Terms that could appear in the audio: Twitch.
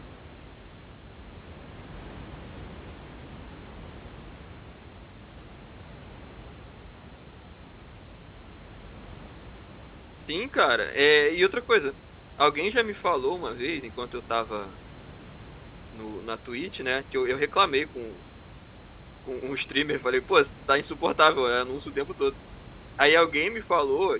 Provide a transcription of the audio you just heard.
Sim, cara. É, e outra coisa, alguém já me falou uma vez, enquanto eu tava no, na Twitch, né? Que eu, eu reclamei com, com um streamer, falei, pô, tá insuportável, é anúncio o tempo todo. Aí alguém me falou